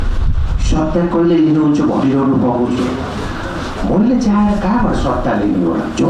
सत्ता कहिले लिनुहुन्छ भनिरहनु पाएको छु मैले चाहेर कहाँबाट सत्ता लिने होला